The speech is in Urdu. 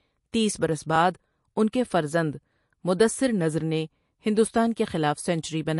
تیس برس بعد ان کے فرزند مدثر نذر نے ہندوستان کے خلاف سنچری